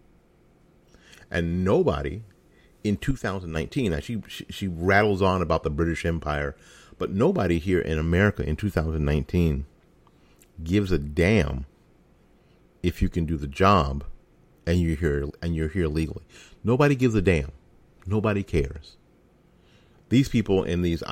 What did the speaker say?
And nobody in 2019, she, she, she rattles on about the British Empire, but nobody here in America in 2019 gives a damn if you can do the job and you're here and you're here legally. Nobody gives a damn. Nobody cares. These people in these